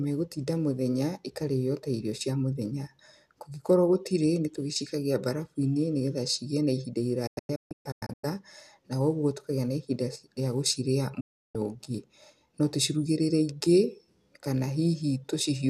megũtinda mũthenya, ikarĩo ta irio cia mũthenya. Ngũkĩrwo gũtirĩ, nĩ tũgĩcikagia mbarabu-inĩ, nĩgetha cigiĩ na ihinda iraya rĩa gũikaranga. Na ũguo tũkagĩa na ihinda rĩa gũcirĩa ũngĩ. No tũcirugĩrĩre ingĩ, kana hihi tũcihiũhie